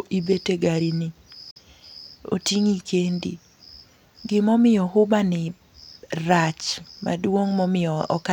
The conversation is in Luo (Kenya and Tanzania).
ibet e garini oting'i kendi. Gima omiyo Uber ni rach maduong' momiyo ok